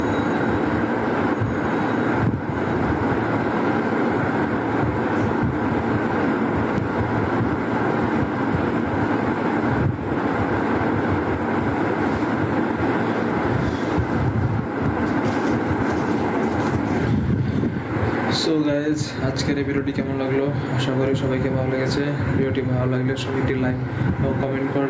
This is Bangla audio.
সো গাইজ আজকের এই ভিডিওটি কেমন লাগলো আশা করি সবাইকে ভালো লেগেছে ভিডিওটি ভালো লাগলে সবাই একটি লাইক ও কমেন্ট